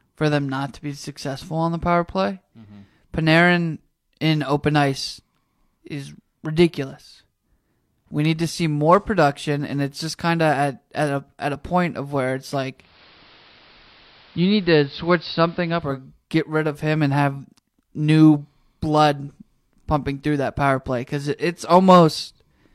for them not to be successful on the power play. Mm-hmm. Panarin in open ice is ridiculous. We need to see more production, and it's just kind of at at a at a point of where it's like you need to switch something up or get rid of him and have new blood pumping through that power play because it's almost